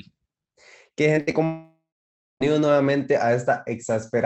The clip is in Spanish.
¿Qué gente? ¿Cómo Bienvenidos nuevamente a esta exasperación